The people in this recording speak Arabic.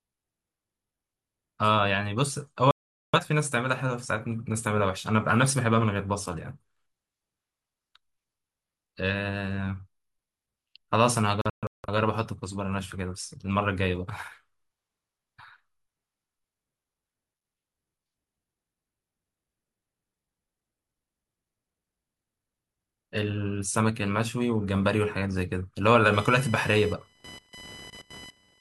اه يعني بص هو في ناس تعملها حلوة وفي ساعات ناس تعملها وحشة انا عن نفسي بحبها من غير بصل يعني آه خلاص انا هجرب هجرب احط كزبرة ناشفة كده بس المرة الجاية بقى السمك المشوي والجمبري والحاجات زي كده اللي هو المأكولات البحرية بقى